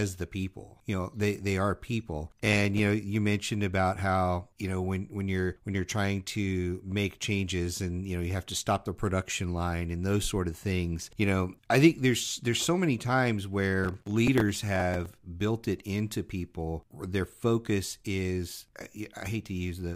the people, you know, they, they are people, and you know, you mentioned about how you know when when you're when you're trying to make changes and you know you have to stop the production line and those sort of things, you know, I think there's there's so many times where leaders have built it into people. Their focus is, I hate to use the